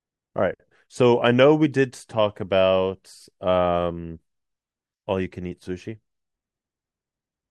All right. So I know we did talk about um all you can eat sushi.